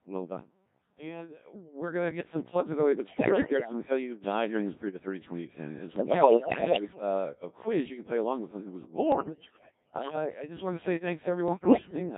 MOBA. And we're going to get some plugs out of the way, but stay right there because we're going to tell you who died during this period of 30, 2010, as well as uh, a quiz you can play along with on who was born. Uh, I just wanted to say thanks to everyone for listening.